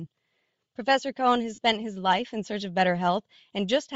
Professor Cohen has spent his life in search of better health and just had